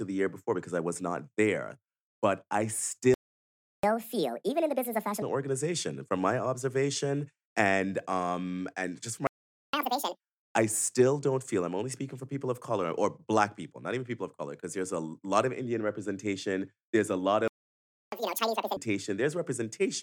to the year before because I was not there. But I still feel, even in the business of fashion and organization, from my observation and um and just from my observation, I still don't feel. I'm only speaking for people of color or black people, not even people of color, because there's a lot of Indian representation. There's a lot of you know Chinese representation. There's representation,